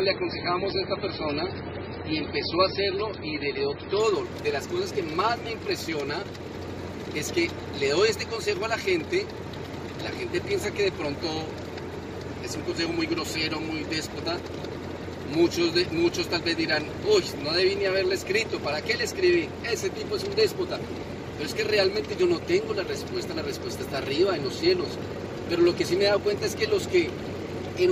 le aconsejamos a esta persona y empezó a hacerlo y le dio todo. De las cosas que más me impresiona es que le doy este consejo a la gente, la gente piensa que de pronto es un consejo muy grosero, muy déspota. Muchos, de, muchos tal vez dirán, uy, no debí ni haberle escrito, ¿para qué le escribí? Ese tipo es un déspota. Pero es que realmente yo no tengo la respuesta, la respuesta está arriba, en los cielos. Pero lo que sí me he dado cuenta es que los que en